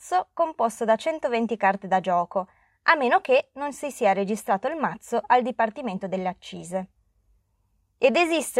composto da 120 carte da gioco, a meno che non si sia registrato il mazzo al Dipartimento delle Accise ed esiste